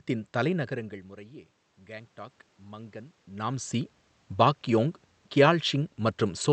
தலைநகரங்கள் முறையே கேங்டாக், மங்கன், நாம்சி, பாக்யோங், கியால்ஷிங் மற்றும்